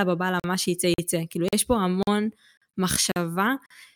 בבאללה, מה שיצא יצא. כאילו יש פה המון מחשבה